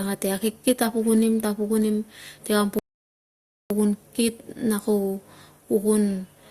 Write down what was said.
kate akikit a pukun